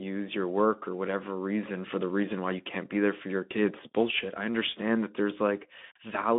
use your work or whatever reason for the reason why you can't be there for your kids bullshit. I understand that there's like valid